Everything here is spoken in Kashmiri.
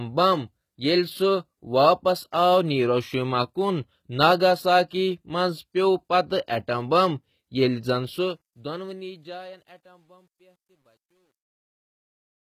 بم تتہٕ تراونہٕ آو۔ اَمہِ پتہٕ ناگاساکی واپس یِنہٕ پتہٕ وُچھ تٔمۍ بیٛاکھ ایٹم بم دھماکہٕ۔ قٲبلِ ذِکِر کَتھ چھِ یہِ زِ سُہ روٗد دۄشوٕنی مُقامَن پٮ۪ٹھ بےٚ